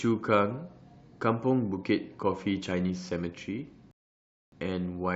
Chu Kang Kampong Bukit Coffee Chinese Cemetery and